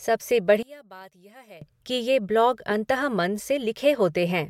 सबसे बढ़िया बात यह है कि ये ब्लॉग अंतःमन से लिखे होते हैं।